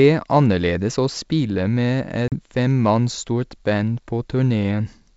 annerledes å spille med et femmanns stort band på turneén.